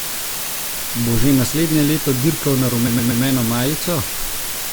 Bo že naslednje leto dirkal na rumeno majico?